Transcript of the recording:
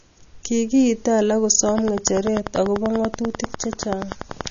Kikietee alak kosam ngecheret akoba ngatutik chechang.